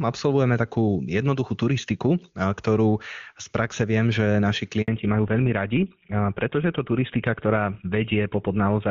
absolvujeme takú jednoduchú turistiku, e, ktorú z praxe viem, že naši klienti majú veľmi radi, pretože je to turistika, ktorá vedie popod